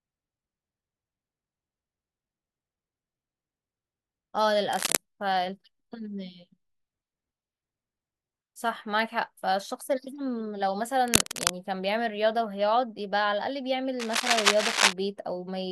اه للأسف فالفكرة إن- صح معاك حق فالشخص لازم لو مثلا يعني كان بيعمل رياضة وهيقعد يبقى على الأقل بيعمل مثلا رياضة في البيت أو ما